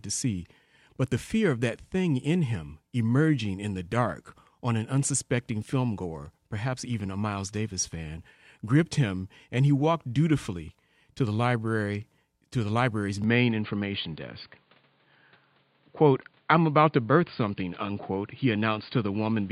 to see. But the fear of that thing in him emerging in the dark on an unsuspecting filmgoer, perhaps even a Miles Davis fan, gripped him and he walked dutifully to the library to the library's main information desk. Quote, I'm about to birth something, unquote, he announced to the woman